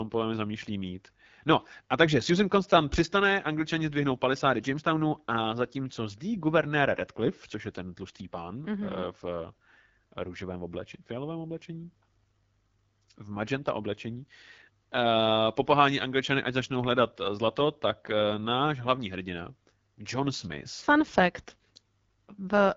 podle mě zamýšlí mít. No, a takže Susan Constant přistane, angličani zdvihnou palisády Jamestownu a zatímco zdí guvernér Radcliffe, což je ten tlustý pán mm-hmm. v růžovém oblečení, fialovém oblečení, v magenta oblečení, eh, po pohání angličany, ať začnou hledat zlato, tak eh, náš hlavní hrdina, John Smith. Fun fact. V